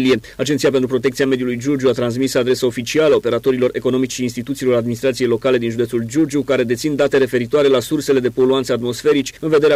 Agenția pentru Protecția Mediului Giurgiu a transmis adresa oficială operatorilor economici și instituțiilor administrației locale din județul Giurgiu care dețin date referitoare la sursele de poluanți atmosferici în vederea